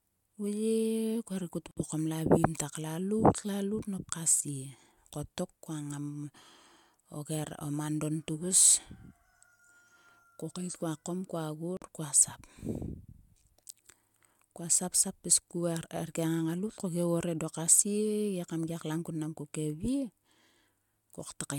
Vuye! Kher kut vokom a vim ta klalout. klolout nop kasie. Kotok koa ngam o gerap, omandon tgus ko keit koa kom koa gor koa sap. Koa sap sap pisâ ku erkieng a ngalout. Ko gi o edo kesie ge kam gia klang kun mnam koke vie. Kokta